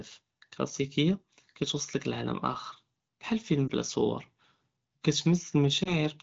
אלקלאסיקיה קטוסלק לעלם אחר כחאל פילם בלא סוור, קטמס אלמשאעיר